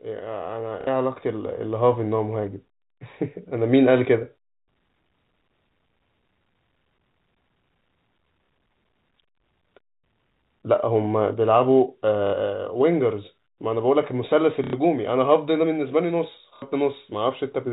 آه، انا ايه علاقة ال- الهاف ان هو مهاجم انا مين قال كده لا هم بيلعبوا آه آه، وينجرز ما انا بقول لك المثلث الهجومي انا هاف ده ده بالنسبة لي نص خط نص ما اعرفش انت بت-